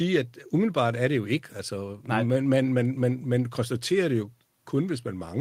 sige, at umiddelbart er det jo ikke. Altså, Nej. Man, man, man, man, man konstaterer det jo kun, hvis man mangler